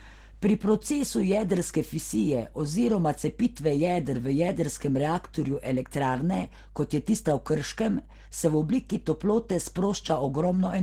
Pri procesu jedrske fisije oziroma cepitve jeder v jedrskem reaktorju elektrarne, kot je tista v Krškem, se v obliki toplote sprošča ogromno